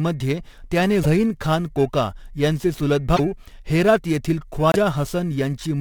मध्ये त्याने झैन खान कोका यांचे चुलत भाऊ, हेरात येथील ख्वाजा हसन यांची